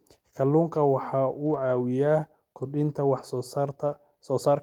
Kalluunku waxa uu caawiyaa kordhinta wax soo saarka